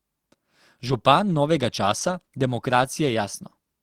Župan novega časa, demokracije, jasno.